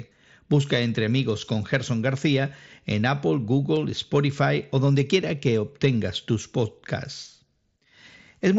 Busca entre amigos con Gerson García en Apple, Google, Spotify o donde quiera que obtengas tus podcasts. Es